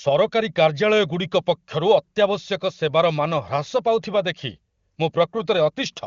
ସରକାରୀ କାର୍ଯ୍ୟାଳୟଗୁଡ଼ିକ ପକ୍ଷରୁ ଅତ୍ୟାବଶ୍ୟକ ସେବାର ମାନ ହ୍ରାସ ପାଉଥିବା ଦେଖି ମୁଁ ପ୍ରକୃତରେ ଅତିଷ୍ଠ।